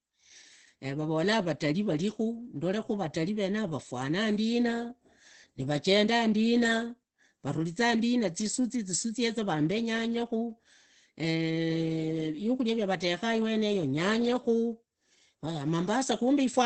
na varolaa vatalii virikhu ndolee vutali venaro vafwanandina nivajenda ndina, vavuriza ndina zisuzi zisuzi yezo vaambe nyanyekhu vikhuria vya vatekha iweneyo vambee yanyekhu vaya mambasa kumbe